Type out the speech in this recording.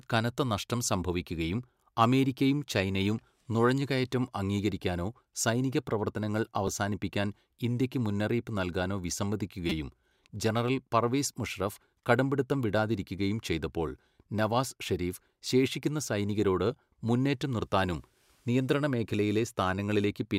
കനത്ത നഷ്ടം സംഭവിക്കുകയും, അമേരിക്കയും ചൈനയും നുഴഞ്ഞുകയറ്റം അംഗീകരിക്കാനോ സൈനികപ്രവർത്തനങ്ങൾ അവസാനിപ്പിക്കാൻ ഇന്ത്യക്ക് മുന്നറിയിപ്പ് നൽകാനോ വിസമ്മതിക്കുകയും, ജനറൽ പർവേസ് മുഷറഫ് കടുംപിടുത്തം വിടാതിരിക്കുകയും ചെയ്തപ്പോൾ നവാസ് ഷെരീഫ് ശേഷിക്കുന്ന സൈനികരോട് മുന്നേറ്റം നിർത്താനും നിയന്ത്രണമേഖയിലെ സ്ഥാനങ്ങളിലേക്ക്